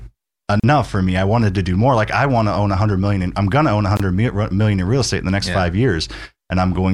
enough for me. I wanted to do more. Like I want to own 100 million. I'm gonna own 100 million in real estate in the next yeah. five years, and I'm going